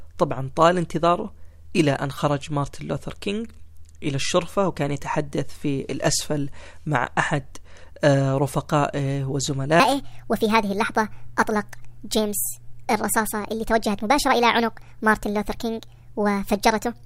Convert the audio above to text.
طبعا طال انتظاره إلى أن خرج مارتن لوثر كينج إلى الشرفة وكان يتحدث في الأسفل مع أحد آه، رفقائه وزملائه وفي هذه اللحظة أطلق جيمس الرصاصة اللي توجهت مباشرة إلى عنق مارتن لوثر كينج وفجرته